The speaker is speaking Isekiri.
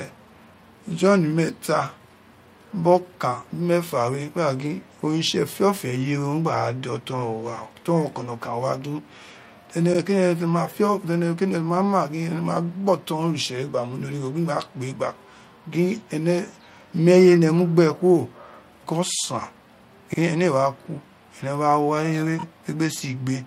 john meeta bin okan weefo we ka gin oritse do fiofo eye we o gba ra olo oton ro wa, oton ro okonokan ene kene kene to ma gin ene ma gin ene wa gba oton oritse we gba mu ni origho, gin gba kpe gba gin ene mu eye ene mu gbe kuro gin osan gin ene ee wa ku gin ene wa wi eye we gbegbẹregbe si gbe gin